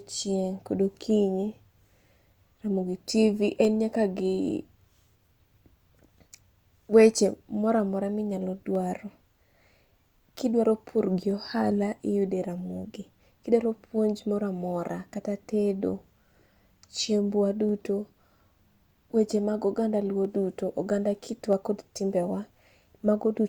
odiochieng' kod okinyi, ramogi tv en nyaka gi weche mora mora minyalo dwaro. Kidwaro pur gi ohala, iyude e ramogi. Kidwa puonj mora mora kata deto chiembwa duto, weche mag oganda luo duto, oganda kitwa kod timbewa, mago